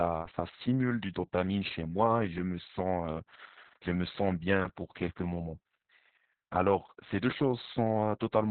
ça ça stimule du dopamine chez moi et je me sens euh, je me sens bien pour quelques moments. Alors ces deux choses sont euh, totalement